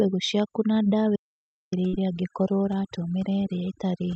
mbegũ ciaku na dawa yagĩrĩire angĩkorwo ũratũmĩra ĩrĩa